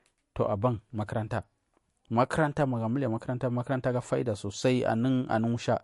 to aban makaranta makaranta magu a milai makaranta a ga faida sosai anun anu musha